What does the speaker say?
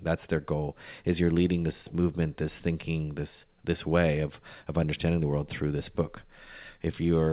That's their goal is you're leading this movement, this thinking, this this way of of understanding the world through this book if you're,